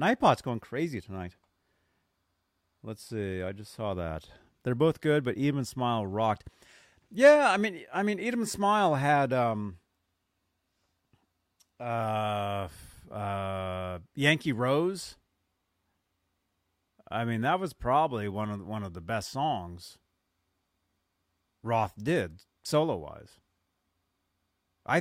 Nightbot's going crazy tonight. Let's see. I just saw that. They're both good, but Eat 'em and Smile rocked. Yeah, I mean, I mean, Eat 'em and Smile had um, uh, uh, Yankee Rose I mean, that was probably one of one of the best songs Roth did solo wise. I yeah,